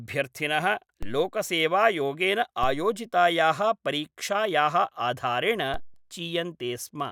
अभ्यर्थिनः लोकसेवायोगेन आयोजितायाः परीक्षायाः आधारेण चीयन्ते स्म।